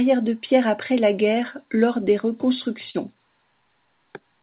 carrière de pierres après la guerre, lors des reconstructions.